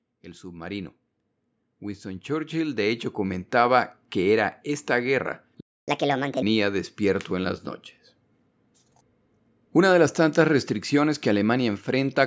el submarino. Winston Churchill de hecho comentaba que era esta guerra la que lo mantenía despierto en las noches. Una de las tantas restricciones que Alemania enfrenta